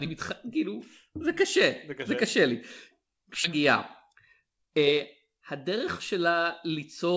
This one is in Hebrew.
אני מתח... כאילו זה קשה זה קשה, זה קשה לי. מגיעה. אה, הדרך שלה ליצור